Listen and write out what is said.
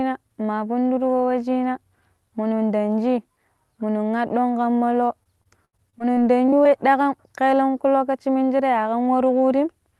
ma munduro wa jina munu dan ji munu addon kamma loo munu dan yu wei daƙam ƙaelenƙu lokacin minjire aƙam waru ƙurim